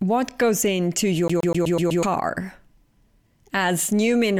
What goes into your car? As new